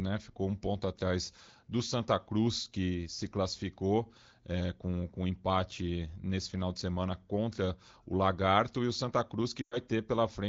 né? Ficou um ponto atrás do Santa Cruz, que se classificou é, com, com empate nesse final de semana contra o Lagarto e o Santa Cruz que ter pela frente